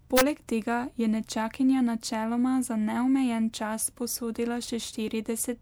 Poleg tega je nečakinja načeloma za neomejen čas posodila še štirideset